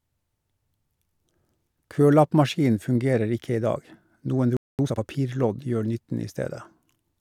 Kølappmaskinen fungerer ikke i dag ; noen rosa papirlodd gjør nytten i stedet.